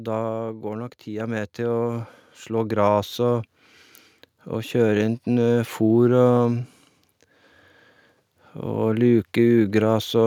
da går nok tida med til å slå graset og og kjøre rundt ne fôr og og luke ugras og...